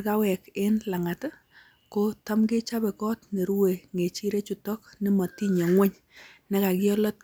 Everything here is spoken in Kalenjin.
kawek en lang'at, kotamkechope kot ne rue ng'echirechutok nemotinye ng'weny, ne kagisolot